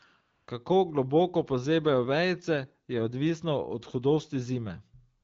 Kako globoko pozebejo vejice, je odvisno od hudosti zime.